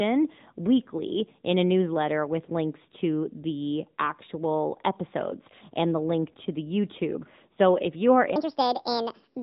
weekly in a newsletter with links to the actual episodes and the link to the YouTube. So, if you are interested in